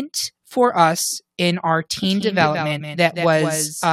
for us in our teen development that was